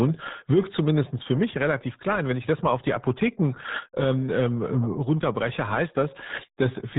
wirkt zumindest für mich relativ klein. Wenn ich das mal auf die Apotheken ähm, ähm, runterbreche, heißt das, dass